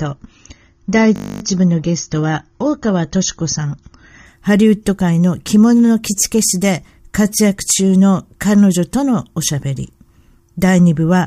ト。第1部のゲストは大川敏子さん。ハリウッド界の着物の着付け師で活躍中の彼女とのおしゃべり。第2部は